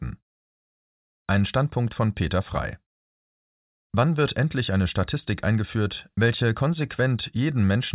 werden. Ein Standpunkt von Peter Frei. Wann wird endlich eine Statistik eingeführt, welche konsequent jeden Menschen